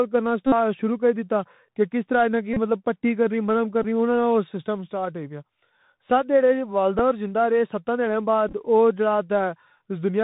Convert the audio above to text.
کری سٹارٹ کری دیتتا، کہ کس طرح اننا کی پٹی کرنی اے، ملہم کرنا اے، اے سسٹم اننا نا سٹارٹ کری دیتتا۔ سات تھیڑے والدہ ہور زندہ رہے تے سات تھڑے بعد او جیڑا تے اس دنیا